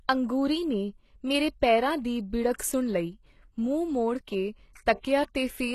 ਅੰਗੂਰੀ ਨੇ ਮੇਰੇ ਪੇਰਾਂ ਦੀ ਬਿੜਕ ਸੁਣ ਲਈ, ਮੂੰਹ ਮੋੜ ਕੇ ਤੱਕੀਆ ਤੇ ਫੇਰ